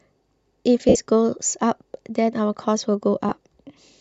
if it goes up then our cost will go up